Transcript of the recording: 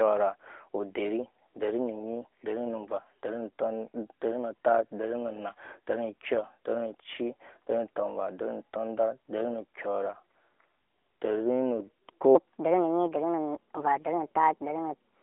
okyɔra ne kyɔra dari nu onyi deri ne enva deri ne entat deri ne enna.